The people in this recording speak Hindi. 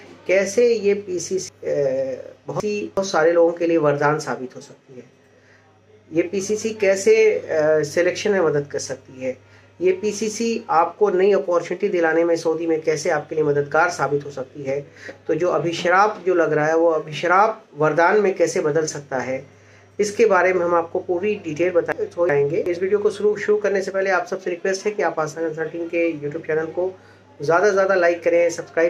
कैसे ये पीसीसी बहुत सारे लोगों के लिए वरदान साबित हो सकती है ये पीसीसी कैसे सिलेक्शन में मदद कर सकती है ये पीसीसी आपको नई अपॉर्चुनिटी दिलाने में सऊदी में कैसे आपके लिए मददगार साबित हो सकती है तो जो अभिशराप जो लग रहा है वो अभिशराप वरदान में कैसे बदल सकता है इसके बारे में हम आपको पूरी डिटेल बताएंगे तो इस वीडियो को शुरू शुरू करने से पहले आप सबसे रिक्वेस्ट है कि आप आसान कंसल्टिंग के यूट्यूब चैनल को ज़्यादा से ज़्यादा लाइक करें सब्सक्राइब